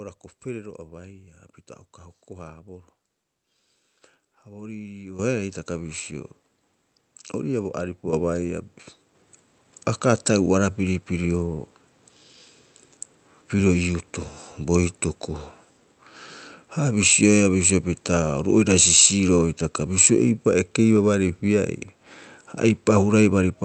rakoperero a baiia hapita a uka hoko- haaboroo. Ha bo riirii'ooare hitaka bisio, orii'a bo aripu a baiia. Ha uka ata'e ubarapiri pirio, piro youth bo hituku. Ha a bisioea bisio pita oru oira sisiroo hitaka, bisio eipa ekeibaa baarii pia'ii, ha eipa huraiiu baari